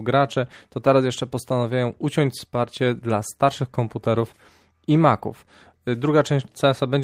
graczy, to teraz jeszcze postanawiają uciąć wsparcie dla starszych komputerów i Maców. E, druga część CS-a będzie